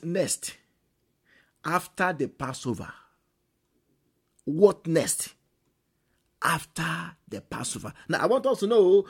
Next After the Passover. What next after the Passover? Now, I want us to know